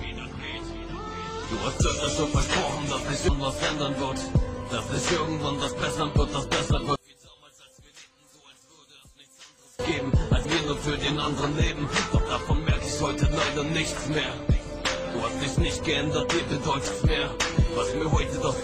Du hast öfters schon versprochen, dass sich irgendwann was ändern wird. Dass sich irgendwann das bessern wird, das besser wird wie damals, als wir lebten. So als würde es nichts anderes geben, als wir nur für den anderen leben. Doch davon merke ich heute leider nichts mehr. Du hast dich nicht geändert, dir bedeutet nichts mehr. Was mir heute doch so